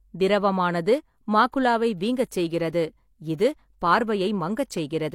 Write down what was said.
திரவமானது மாக்குலாவை வீங்கச் செய்கிறது, இது பார்வையை மங்கச் செய்கிறது.